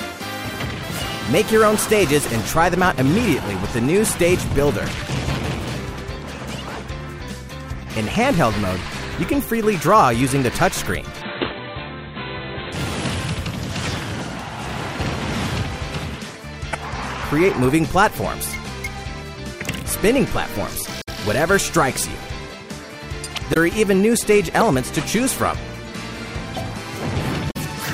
Make your own stages and try them out immediately with the new Stage Builder. In handheld mode, you can freely draw using the touchscreen. Create moving platforms, spinning platforms, whatever strikes you. There are even new stage elements to choose from.